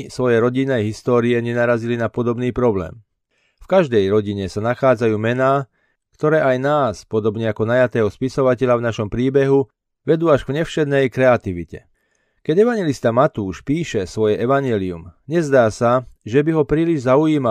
svojej rodinnej histórie nenarazili na podobný problém. V každej rodine sa nachádzajú mená, ktoré aj nás, podobne ako najatého spisovateľa v našom príbehu, vedú až k nevšednej kreativite. Keď evangelista Matúš píše svoje evanelium, nezdá sa, že by ho príliš zaujímali